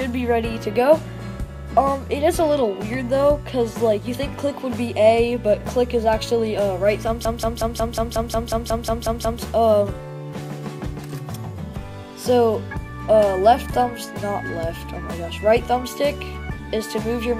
be ready to go. Um, it is a little weird though, cause like you think click would be A, but click is actually a uh, right thumbstick. Um, so uh, left thumb's not left. Oh my gosh. Right thumbstick is to move your